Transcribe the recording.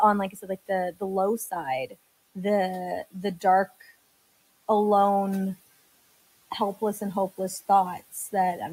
on like I said, like the the low side, the the dark, alone, helpless and hopeless thoughts that